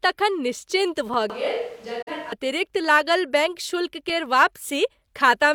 तखन निश्चिन्त भऽ गेल जखन अतिरिक्त लागल बैंक शुल्क केर वापसी खातामे